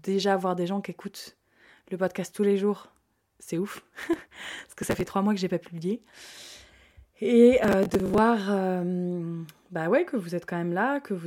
déjà avoir des gens qui écoutent le podcast tous les jours, c'est ouf, parce que ça fait trois mois que j'ai pas publié et euh, de voir euh, bah ouais, que vous êtes quand même là, que vous